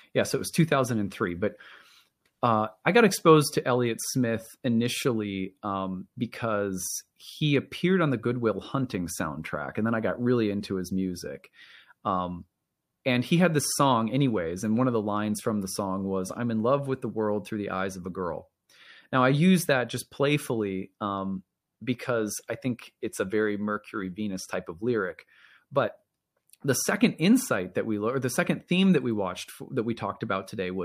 Yeah, so it was 2003. But uh, I got exposed to Elliott Smith initially um, because he appeared on the Good Will Hunting soundtrack, and then I got really into his music. Um, and he had this song anyways and one of the lines from the song was i'm in love with the world through the eyes of a girl now i use that just playfully um, because i think it's a very mercury venus type of lyric but the second insight that we or the second theme that we watched that we talked about today was